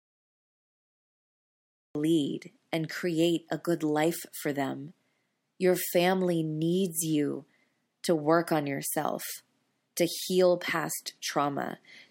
needs lead and create a good life for them. Your family needs you to work on yourself to heal past trauma,